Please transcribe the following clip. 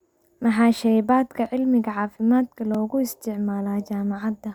Maxaa shaybaadhka cilmiga caafimaadka loogu isticmaalayaa jaamacadda?